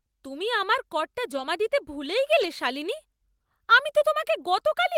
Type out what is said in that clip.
তুমি আমার করটা জমা দিতে ভুলেই গেলে, শালিনী? আমি তো তোমাকে গতকালই